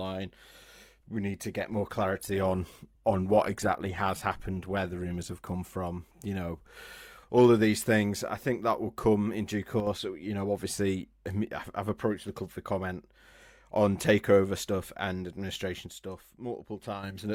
line, we need to get more clarity on on what exactly has happened, where the rumours have come from. You know all of these things. I think that will come in due course. You know, obviously, I've approached the club for comment on takeover stuff and administration stuff multiple times, and